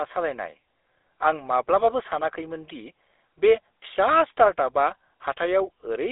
सालायनाय! आं माब्लाबाबो सानाखैमोनदि बे फिसा स्टार्टआपआ हाथाइआव